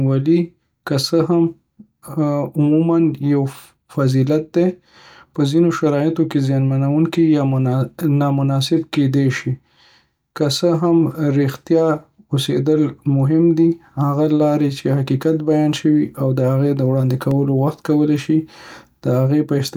که څه هم عموما یو فض - فضیلت دی، په ځینو شرایطو کې زیانمنونکی یا نامناسب کیدی شي. که څه هم رښتیا اوسیدل مهم دي، هغه لارې چې حقیقت بیان شوی او د هغې د وړاندې کولو وخت کولی شي د هغې په